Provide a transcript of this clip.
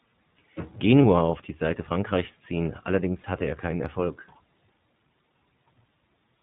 Genua auf die Seite Frankreichs ziehen, allerdings hatte er keinen Erfolg.